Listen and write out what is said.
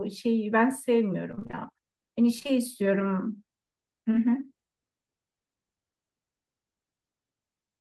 şeyi ben sevmiyorum ya. Hani şey istiyorum. Hı hı